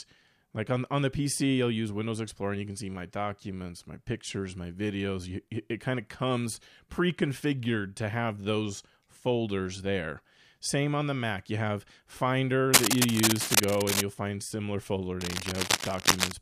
Like on, on the PC, you will use Windows Explorer and you can see my documents, my pictures, my videos. You, it kind of comes pre configured to have those folders there. Same on the Mac. You have Finder that you use to go and you'll find similar folder names. You have documents,